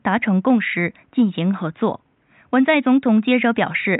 达成共识，进行合作。文在总统接着表示，